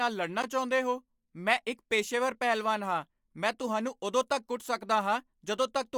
ਨਾਲ ਲੜਨਾ ਚਾਹੁੰਦੇ ਹੋ? ਮੈਂ ਇੱਕ ਪੇਸ਼ੇਵਰ ਪਹਿਲਵਾਨ ਹਾਂ! ਮੈਂ ਤੁਹਾਨੂੰ ਉਦੋਂ ਤੱਕ ਕੁੱਟ ਸਕਦਾ ਹਾਂ ਜਦੋਂ ਤੱਕ